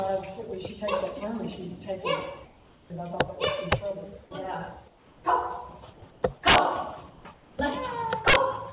that we that turn we should it. that yes.